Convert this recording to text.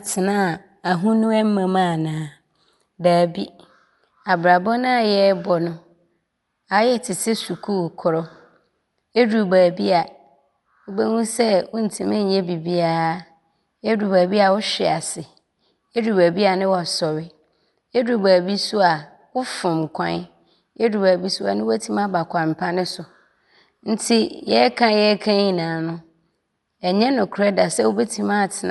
aatena a ahonu ɔmmam anaa? Daabi. Abrabɔ no a yɛɛbɔ no, aayɛ te sɛ sukuukorɔ. Ɔduru baabi a wobɛhu sɛ, wontim nyɛ bibiaa. Ɔduru baabi a wohwe ase. Ɔduru baabi a ne woasɔre. Ɔduru baabi so a, wofom kwan. Ɔduru baabi so a ne woatim aba kwan pa so nti yɛɛka a yɛɛka yi nyinaa no, ɔnyɛ nokorɛ da sɛ wobɛtim aatena